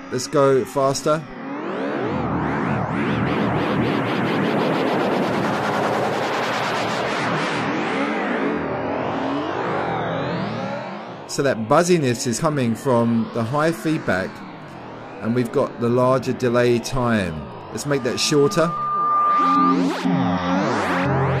Let's go faster. So that buzziness is coming from the high feedback and we've got the larger delay time. Let's make that shorter.